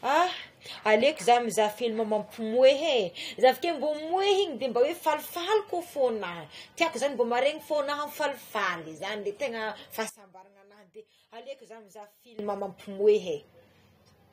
Ah aleoko za mizaha film mampimoe avekeo mba mimoe igny de mba hoe falifaly ko fognao tiako za mba mahare fogna aha falifaly amigny ilay tegna fahasambarana agna de aleko za mizaha le film mampimoe é.